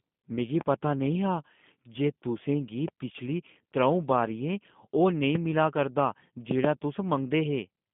मिगी पता नेईं हा जे तुसें गी पिछली त्रʼऊं बारियें ओह् नेईं मिला करदा जेह्ड़ा तुस मंगदे हे।